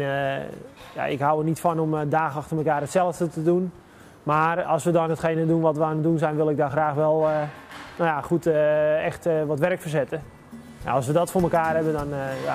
ja, ik hou er niet van om dagen achter elkaar hetzelfde te doen. Maar als we dan hetgene doen wat we aan het doen zijn, wil ik daar graag wel nou ja, goed, echt wat werk verzetten. Nou, als we dat voor elkaar hebben, dan, ja,